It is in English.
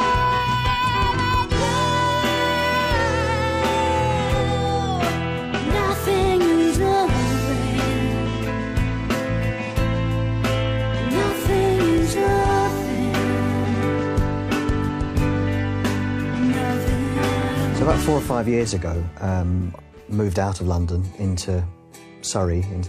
So about four or five years ago, um, moved out of London into Surrey into